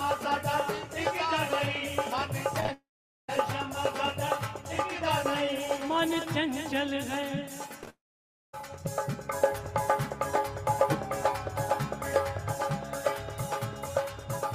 साडा नहीं मन चंचल है शामा साडा टिकदा नहीं मन चंचल है